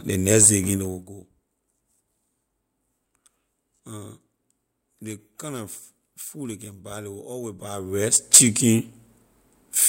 ley next day again ley will go ley kind na food ley can buy ley will always buy rice chicken